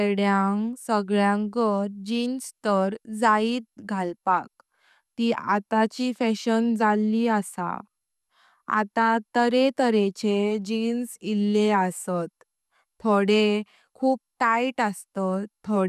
छेड्यांग सगळ्यांगात जीन्स तऱ जायत घालपाक ती आताची फॅशन जाळ्ली आसां। आत तारे तारेचे जीन्स इल्ले आसतां। थोडे खूप टाइट आसतात